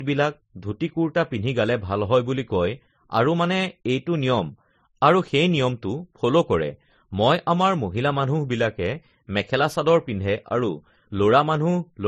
সংগীতবিলাক ধূতি-কুৰ্টা পিন্ধি গালে ভাল হয় বুলি কয় আৰু মানে এইটো নিয়ম আৰু সেই নিয়মটো ফল' কৰে মই আমাৰ মহিলা মানুহবিলাকে মেখেলা-চাদৰ পিন্ধে আৰু ল'ৰা মানুহ